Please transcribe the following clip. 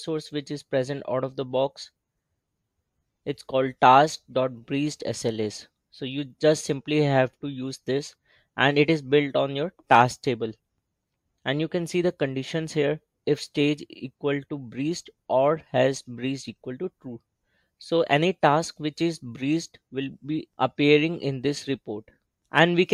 source which is present out of the box it's called task.breached SLAs so you just simply have to use this and it is built on your task table and you can see the conditions here if stage equal to breached or has breached equal to true so any task which is breached will be appearing in this report and we